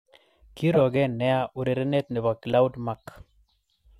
Kirogen nea urerenet nebo Claude Mak�l�l�.